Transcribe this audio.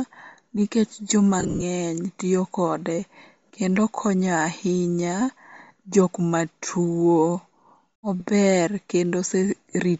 nikech jomang'eny tiyo kode, kendo konyoe ahinya jok matuo, ober kendo oserito